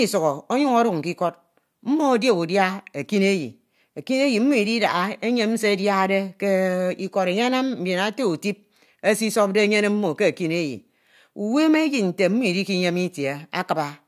sukhọ amjun̄ oc̣hun ke ikọd, mmo acha udia ekineyi, ekineyi mmo ididaha eyem se ediade ke ikọd eyenam. Mbiro ata- utip esibopde enyane mmo ke ekineyi uwemeyi nte mmo idikeyem itie akuuba